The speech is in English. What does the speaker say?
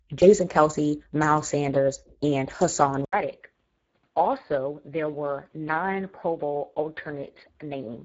Jason Kelce, Miles Sanders, and Haason Reddick. Also, there were nine Pro Bowl alternates named,